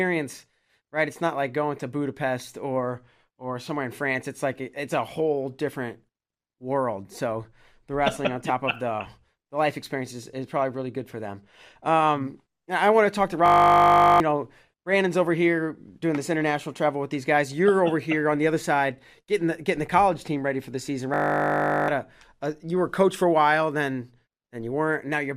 experience, right? It's not like going to Budapest or or somewhere in France. It's like it's a whole different world. So the wrestling on top of the the life experiences is probably really good for them. Um, I want to talk to Roger you know, Brandon's over here doing this international travel with these guys. You're over here on the other side getting the, getting the college team ready for the season, a, a you were coach for a while, then then you weren't. Now you're